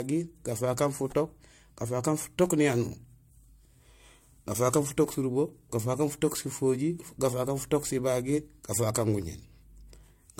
gafakaan futook, gafakaan futook niyanuur, gafakaan futook surubo, gafakaan futook sifojiir, gafakaan futook sibagiir, gafakaan guñéén,